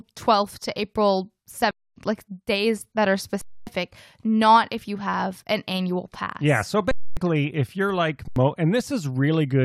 12th to April 17th, like days that are specific, not if you have an annual pass. Yeah. So basically, if you're like, Mo, and this is really good